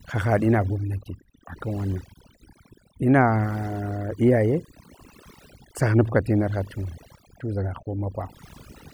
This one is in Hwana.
hahaɗ ina gwamnati akan wannan, ina iyaye, tsaghanabka ka tinar ha tuʒangagh ko makwagh.